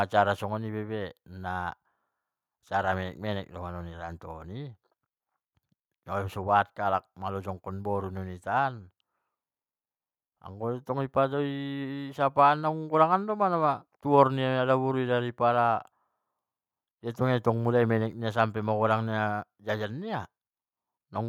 acara soni be, acara menek-menek doma i rantau an i, so bahat halak malojongkon boru di hitaan, anggoitong di sapaan godangan doma tuhor ni daboru i dari pada etong-etong mulai sian menek nia jajan nia,